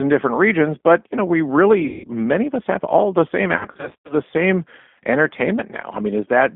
in different regions. But, you know, we really, many of us have all the same access to the same entertainment now. I mean, is that,